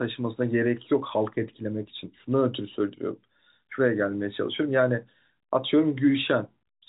taşımasına gerek yok halkı etkilemek için şunu ötürü söylüyorum şuraya gelmeye çalışıyorum yani atıyorum Gülşen